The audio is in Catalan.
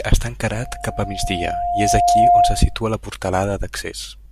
està encarat cap a migdia i és aquí on se situa la portalada d'accés.